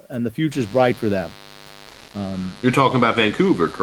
and the future's bright for them. Um, You're talking about Vancouver, correct? I'm